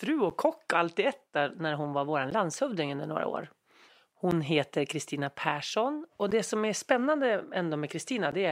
och kock allt i ett där när hon var vår landshövding under några år. Hon heter Kristina Persson och det som är spännande ändå med Kristina det